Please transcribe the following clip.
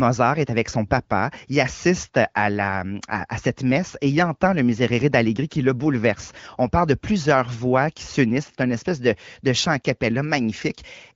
Mozart est avec son papa. Il assiste à, la, à, à cette messe et et il entend le miséréré d'Allégri qui le bouleverse. On parle de plusieurs voix qui s'unissent. C'est une espèce de, chant à capella magnifique.